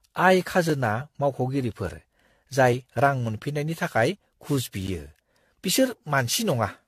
आय-खाजोना मावख'गिरिफोर, जाय रां मोनफिन्नायनि थाखाय घुस बियो, बिसोर मानसि नङा!